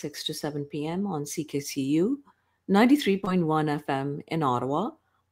6 to 7 p.m. on CKCU 93.1 FM in Ottawa,